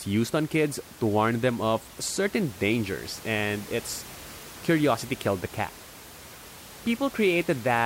used on kids to warn them of certain dangers, and it's curiosity killed the cat. People created that